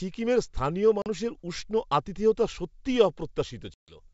সিকিমের স্থানীয় মানুষের উষ্ণ আতিথেয়তা সত্যিই অপ্রত্যাশিত